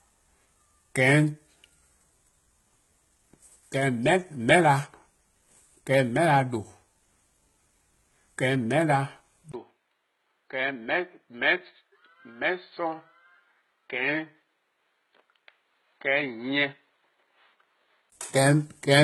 :meheh'na, :kehehn' :meheh'na :due', :kehehn' :kehehn' :meheh' 'sorn, :kehehn' nyieh, :kehehn'